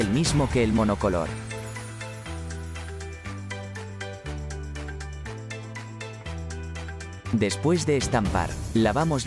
el mismo que el monocolor. Después de estampar, lavamos